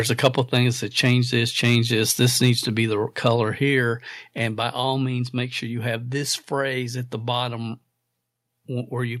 there's a couple things that change this, change this. This needs to be the color here. And by all means, make sure you have this phrase at the bottom where you